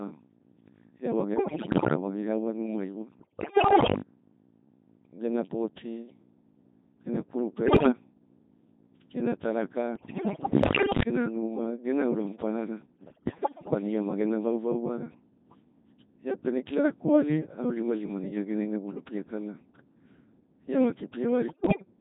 ia wa gena aura mapaara wagira wa numai. Gena poti, gena kurupela, gena taraka, gena numa, gena aura mapaara kwalana ia magena vauvau wara. Ia pene kila rakuali, aulimalimana gena inagulu pia kala, ia maki pia varikua maki